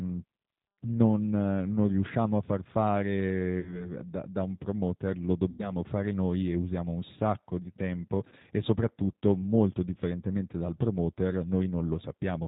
mhmm non, eh, non riusciamo a far fare eh, da, da un promoter, lo dobbiamo fare noi e usiamo un sacco di tempo e soprattutto, molto differentemente dal promoter, noi non lo sappiamo